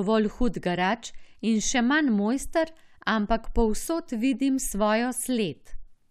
dovolj hud garač in še manj mojster, ampak povsod vidim svojo sled.